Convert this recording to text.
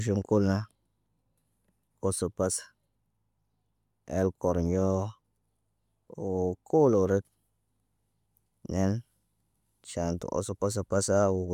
guruʃum kul na, oso pas el koornɟoo woo koolo rek neen ʃaan tə oso poso pəsa wo